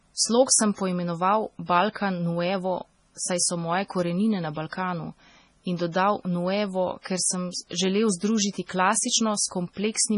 Slog sem poimenoval balkan nuevo, saj so moje korenine na Balkanu, in dodal nuevo, ker sem želel združiti klasično s kompleksnimi